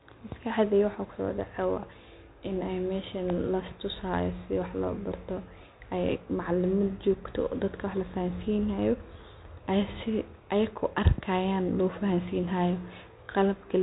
Maskaxdey waxa kusodacayo in meshan listusayo sidi wax lo barto ay macalimin jogto dadka wax lafansinayo qalab lobahanyahay